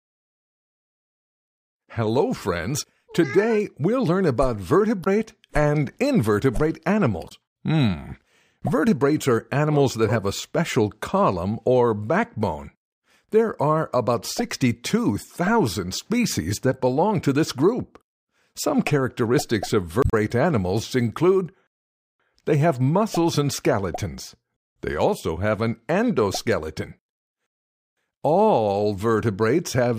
Hello, friends! Today we'll learn about vertebrate and invertebrate animals. Hmm. Vertebrates are animals that have a special column or backbone. There are about 62,000 species that belong to this group. Some characteristics of vertebrate animals include they have muscles and skeletons. They also have an endoskeleton, all vertebrates have